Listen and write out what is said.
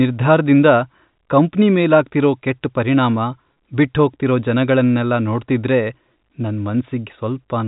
ನಿರ್ಧಾರ್ದಿಂದ company ಮೇಲಾಗ್ತಿರೋ ಕೆಟ್ಟ್ ಪರಿಣಾಮ, ಬಿಟ್ಹೋಗ್ತಿರೋ ಜನಗಳ್ನೆಲ್ಲ ನೋಡ್ತಿದ್ರೆ ನನ್ ಮನ್ಸಿಗ್ ಸ್ವಲ್ಪನೂ